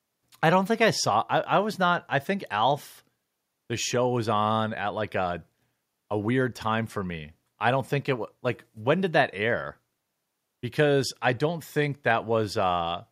I don't think I saw. I, I was not. I think Alf, the show was on at like a a weird time for me. I don't think it was like when did that air? Because I don't think that was. uh